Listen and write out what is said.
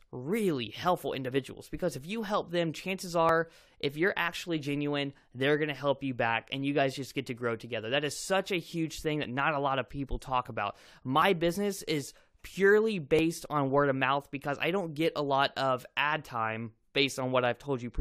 really helpful individuals. Because if you help them, chances are, if you're actually genuine, they're going to help you back and you guys just get to grow together. That is such a huge thing that not a lot of people talk about. My business is purely based on word of mouth because I don't get a lot of ad time based on what I've told you